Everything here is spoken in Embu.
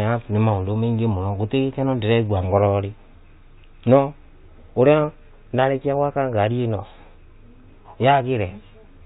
yaku kwi maundu mengi muno ngorori gutiri na gikeno niregua ngorori gutiri na gikeno niregua ngorori nginya narikia kuthondeka ngari io ikanagira